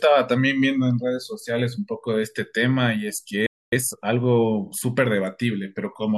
estaba también viendo en redes sociales un poco de este tema y es que es algo súper debatible, pero